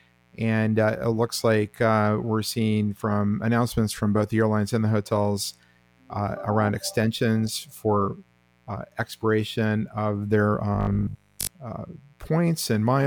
And uh, it looks like uh, we're seeing from announcements from both the airlines and the hotels uh, around extensions for uh, expiration of their um, uh, points and